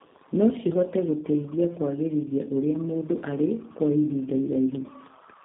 No cihote gũteithia kũagĩrithia ũrĩa mũndũ arĩ kwa ihinda iraihu.